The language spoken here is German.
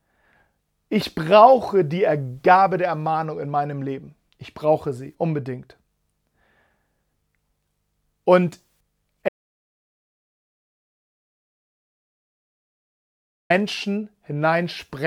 Ich brauche die Ergabe der Ermahnung in meinem Leben. Ich brauche sie unbedingt. Und Menschen hineinsprechen